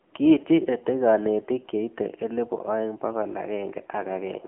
Kiitchi EdTech kanetik cheite elipu aeng' pokol ag'eng'e ak ag'eng'e